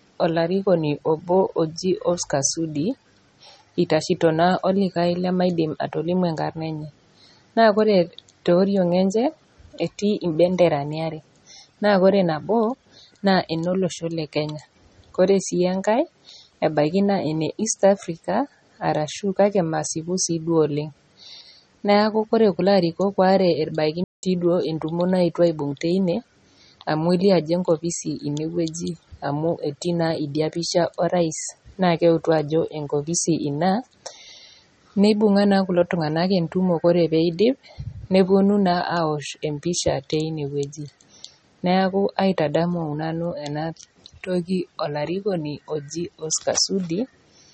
olarikoni obo oji enkarna enye Oscar Sudi eitashito olikai lemeidim atolimu enkarna enye, naa ore te oriong enye, etii impenderani are, naa ore nabo naa enolosho le Kenya, Kore sii enkai naa ene east Africa kake masipu sii duo oleng'. Neaku ore kulo arikok waare ebaiki netii duo entumo naetuo aibung' teine wueji amu elio ajo enkopisi ine, amu etii na idia pisha orais naa keutu ajo enkopisi Ina, neibung'a naa kulo tung'ana entumo ore pee eidip, nepuonu naa aosh empisha teine wueji neaku aitadamu nanu ena toki olarikoni oji Oscar Sudi,